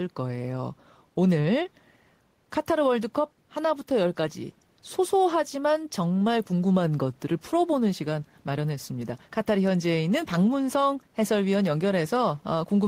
거예요. 오늘 카타르 월드컵 하나부터 열까지 소소하지만 정말 궁금한 것들을 풀어보는 시간 마련했습니다. 카타르 현지에 있는 박문성 해설위원 연결해서 어,